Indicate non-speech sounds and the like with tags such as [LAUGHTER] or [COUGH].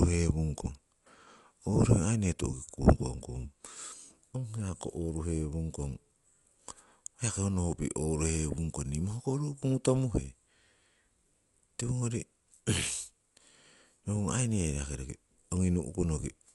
oruhewungkong. Oru aii nee tu'ki kukongung, ong hiyako oruhewungkong, hoko yaki onohupi' oruhewungkong mohkoruguhu tumuhe. Tiwongori [NOISE] nohungong nee aii yaki roki ogi nu'konoki,